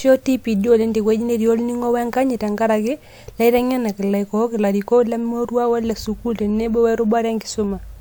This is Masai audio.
TPD oleng' tewueji netii olning'o wenkanyit tenkaraki, ilaitekenak, ilaikook, ilarikok lemurua ole sukuul tenebo werubata enkisuma